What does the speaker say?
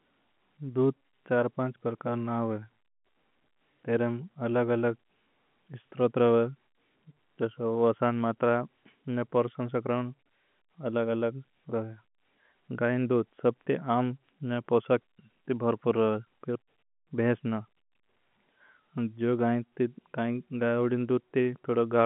दूध चार पांच बरकार ना होई अलग अलग स्थ्रोध रहा है। वसान मात्रा ने पोर्शन सक्राउन अलग अलग रहा है दूद। सब ती आम ने पोशाक ती भरपूर रहा है भैंस ना। गाइवडिन दूद ती तोड़ो